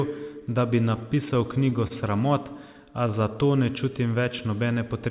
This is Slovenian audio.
da bi napisal knjigo sramot, a za to ne čutim več nobene